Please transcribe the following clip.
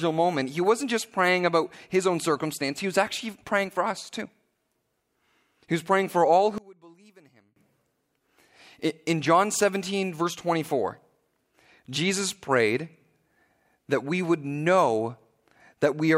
moment, he wasn't just praying about his own circumstance, he was actually praying for us too. He was praying for all who would believe in him. In John 17, verse 24, Jesus prayed, that we would know that we